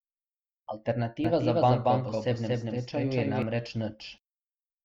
Alternativa za banko ob osebnem stečaju je namreč nič.